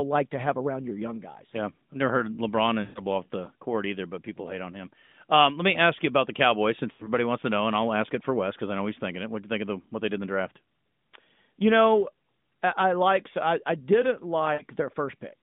like to have around your young guys. Yeah, I've never heard LeBron in trouble off the court either, but people hate on him. Um, let me ask you about the Cowboys, since everybody wants to know, and I'll ask it for Wes because I know he's thinking it. What do you think of the, what they did in the draft? You know, I, I like. So I, I didn't like their first pick.